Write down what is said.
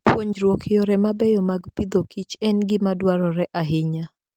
Puonjruok yore mabeyo mag pidhokich en gima dwarore ahinya.